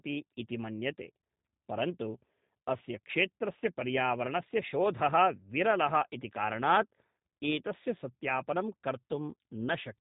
इति मन्यते, परन्तु अस्य क्षेत्रस्य पर्यावरणस्य शोधः विरलः इति कारणात् एतस्य सत्यापनम् कर्तुं न